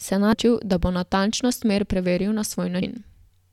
Senad odločil, da bo natančnost mer preveril na svoj način.